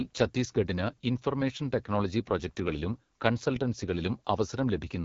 ഛത്തീസ്ഗഢിന് information technology പ്രോജക്ടുകളിലും കൺസൾട്ടൻസികളിലും അവസരം ലഭിക്കുന്നുണ്ട്.